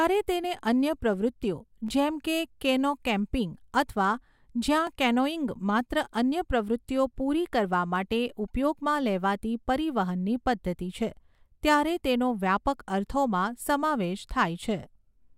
જ્યારે તેને અન્ય પ્રવૃત્તિઓ જેમ કે કેનો કેમ્પિંગ અથવા જ્યાં કેનોઇંગ માત્ર અન્ય પ્રવૃત્તિઓ પૂરી કરવા માટે ઉપયોગમાં લેવાતી પરિવહનની પદ્ધતિ છે, ત્યારે તેનો વ્યાપક અર્થોમાં સમાવેશ થાય છે.